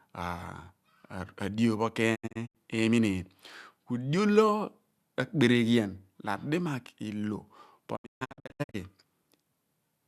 adio pho ke mineen ku dio lo akpereghian di adimagh i/lo po mi k'abereghi